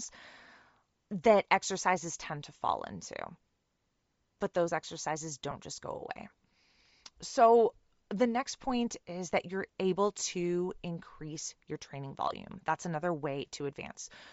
that exercises tend to fall into. But those exercises don't just go away. So, the next point is that you're able to increase your training volume. That's another way to advance.